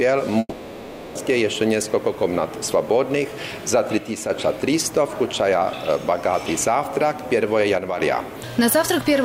może mieście jeszcze niekoliko komnat swobodnych za 3300, включая богатый завтрак 1 января. На завтрак 1